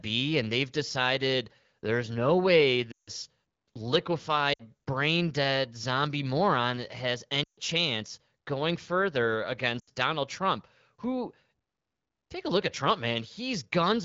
be, and they've decided there's no way this liquefied, brain dead zombie moron has any chance going further against Donald Trump, who. Take a look at Trump, man. He's guns